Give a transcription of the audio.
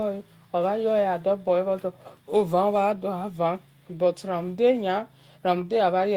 wel gha ki bol fo wa ki boi oba wel gha ki bol nfo wa ki boi wel ogha ki boi fo ova aki van but aki kere